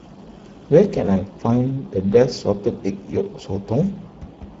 where can I find the best Salted Egg Yolk Sotong